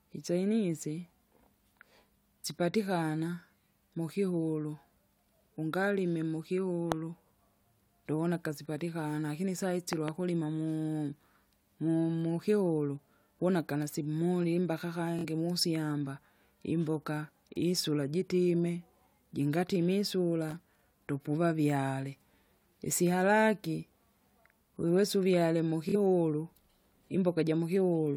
ichainizi, sipatikana, mukihuru, ungalime mukihuru, ndo onaka sipatikana, lakini lakini saizi lwakulima mu- mu- mukiulu, wona kana simmulimbaka imbaka kangi musyamba imboka isula jitime, jingatima isula, ndopuvavyale. Isyalaki, wiwesa uvyale mukihuru, imboka jamukihuru